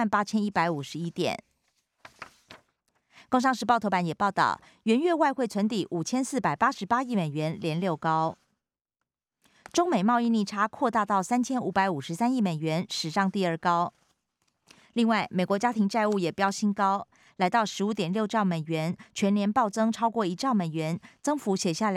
八千一百五十一点。《工商时报》头版也报道，元月外汇存底五千四百八十八亿美元，连六高。中美贸易逆差扩大到三千五百五十三亿美元，史上第二高。另外，美国家庭债务也飙新高。来到十五点六兆美元，全年暴增超过一兆美元，增幅写下